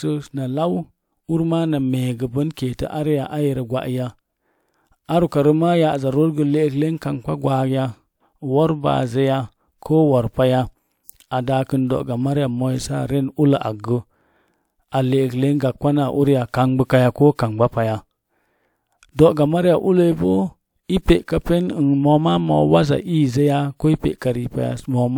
na lau urma na mee gabən kete ara ya a yerk gwa ya? Ar uka rema ge yaza rooz le'ek len kamkpa gwaag ya? Woor baaz ya? Koo woo̱r pa ya? A daakən doga mariya moi sə a ren ullə akge a le'ek gake pa na urya kangbi kaya koo kangba paya? Doga mariya alləi boo i peka pen mo̱o̱ waza iizəya? Koo peka ri sə mooma